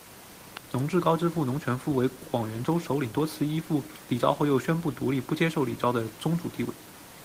侬智高之父侬全福为广源州首领，多次依附李朝后又宣布独立，不接受李朝的宗主地位。